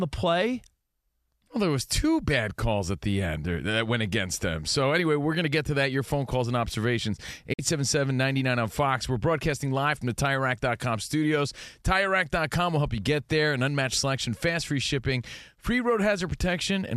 the play. Well, there was two bad calls at the end that went against them. So anyway, we're going to get to that. Your phone calls and observations, 877-99 on Fox. We're broadcasting live from the TireRack.com studios. TireRack.com will help you get there. An unmatched selection, fast free shipping, free road hazard protection, and